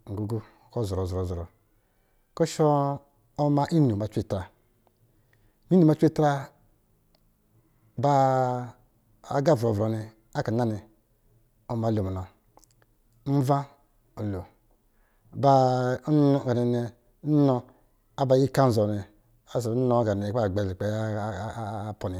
ngugu kɔ̄ zɔrɔ. Zɔrɔ, kɔ̄ ɔshɔ, kɔ̄ ma inu ma cwe tra, inu ma cwe tra, ba aga krɔvrɔ akina nnɛ ɔ ma lo munɔ, iva ɔhɔ ba nɔ, ga nnɛ nnɔ ankzɔ nnɛ, lukpɛ apɔ nnɛ